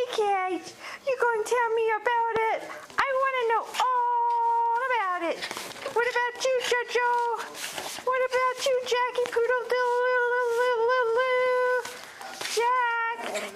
Cage, you're going to tell me about it. I want to know Joe? What about you, Jackie Poodle? Jack,